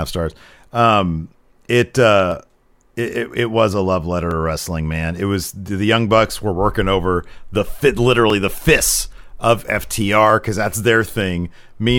half stars, um, it, uh, it, it, it was a love letter to wrestling, man. It was the Young Bucks were working over the fit, literally the fists of FTR because that's their thing.